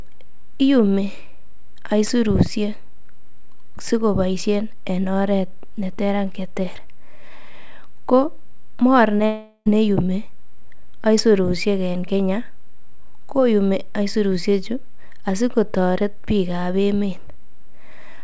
iyumi aisurusiek asikoboisien en oret ne ter ak che ter. Ko mornet ne iyumi aisurushek en Kenya, koyumi aisurushechu asikotoret biik ab emet